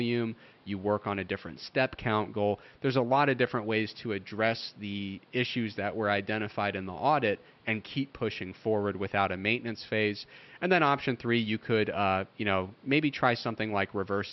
volume, you work on a different step count goal. There's a lot of different ways to address the issues that were identified in the audit and keep pushing forward without a maintenance phase. And then option three, you could, uh, you know, maybe try something like reverse